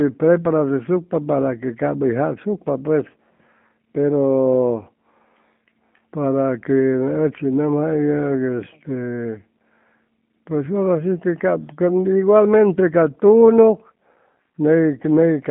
preparachʉcsucpa para que cap hʉy jasucpa pues pero para que ʉchi ʉn nʉmjayʉ este pues ora si que cap iguammente ca tunug ney ney